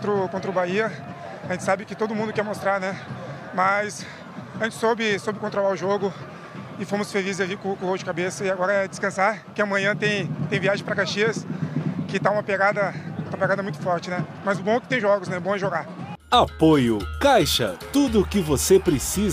o, contra o Bahia. A gente sabe que todo mundo quer mostrar, né? Mas a gente soube, soube controlar o jogo, e fomos felizes ali com, com o gol de cabeça. E agora é descansar, que amanhã tem, tem viagem para Caxias, que está uma pegada, uma pegada muito forte, né? Mas o bom é que tem jogos, né? O bom é jogar. Apoio Caixa. Tudo o que você precisa